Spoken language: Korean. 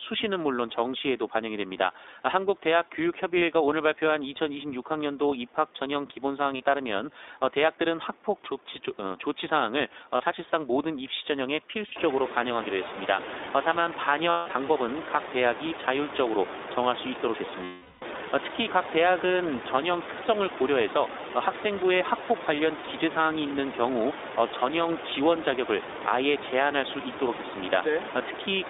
수시는 물론 정시에도 반영이 됩니다. 한국 대학 교육협의회가 오늘 발표한 2026학년도 입학 전형 기본 사항에 따르면 어, 대학들은 학폭 조치 어, 조치 사항을 어, 사실상 모든 입시 전형에 필수적으로 반영하기로 했습니다. 다만 반영 방법은 각 대학이 자율적으로 정할 수 있도록 했습니다. 특히 각 대학은 전형 특성을 고려해서 학생부의 학폭 소속 관련 기재 사항이 있는 경우 어, 전형 지원 자격을 아예 제한할 수 있도록 했습니다. 네. 어, 특히